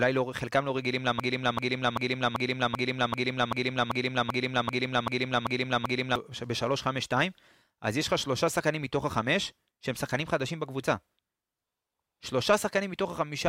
לא, חלקם לא רגילים למעמד, ב-3-5-2, אז יש לך שלושה שחקנים מתוך החמש, שהם שחקנים חדשים בקבוצה. שלושה שחקנים מתוך החמישה